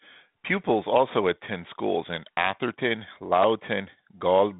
Pupils also attend schools in Atherton, Lowton, Golborne